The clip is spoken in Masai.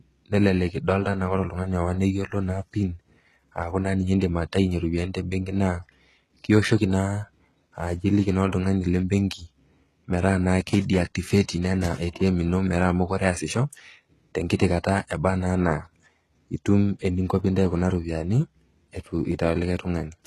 nelelek idolita anaa ore oltung'ani owaa neyiolo naa pin aaku naa ninye indim aitainye iropiani te benki naa ioshoki naa aliki oltung'ani le benki pee idiactivate ina ATM ino metaa mekure easisho, tenkiti kata ebaa naa anaa itum eninko pee intayu kuna ropiani eitu eitayu likai tung'ani.